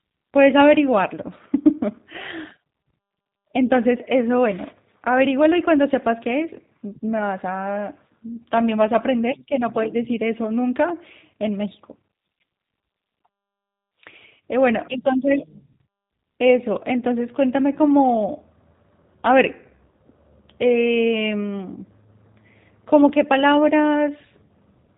Puedes averiguarlo. Entonces, eso, bueno, averígualo y cuando sepas qué es, me vas a, también vas a aprender que no puedes decir eso nunca en México. Eh, bueno, entonces, eso, entonces cuéntame como, a ver, em, como qué palabras